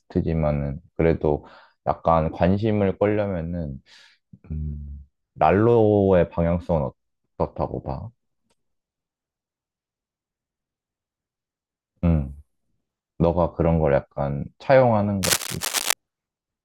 베스트지만은, 그래도 약간 관심을 끌려면은, 음, 난로의 방향성은 어, 어떻다고 봐? 음, 너가 그런 걸 약간 차용하는 거지.